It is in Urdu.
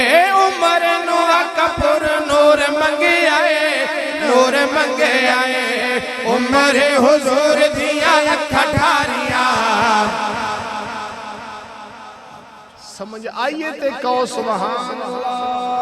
منگے آئے عمر حضور دیا اکھا ٹھاریا سمجھ آئیے تے کہو سبحان اللہ